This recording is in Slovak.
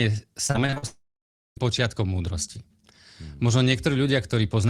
samého počiatkom múdrosti. Možno niektorí ľudia, ktorí poznajú